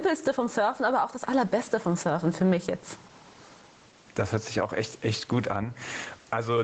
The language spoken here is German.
Simpelste vom Surfen, aber auch das Allerbeste vom Surfen für mich jetzt. Das hört sich auch echt, echt gut an. Also